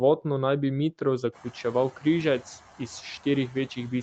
Prvotno naj bi mitro zaključeval križec iz štirih večjih